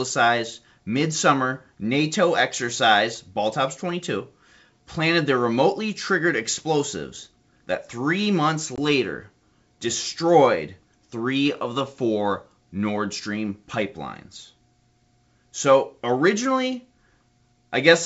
publicized midsummer NATO exercise, Baltops 22, planted their remotely triggered explosives that three months later destroyed three of the four Nord Stream pipelines. So originally, I guess